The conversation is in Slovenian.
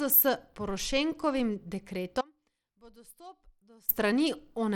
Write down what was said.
s Porošenkovim dekretom strani